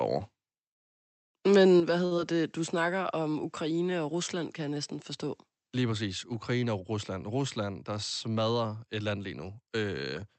derovre. Men hvad hedder det? Du snakker om Ukraine og Rusland, kan jeg næsten forstå. Lige præcis. Ukraine og Rusland. Rusland, der smadrer et land lige nu. Øh,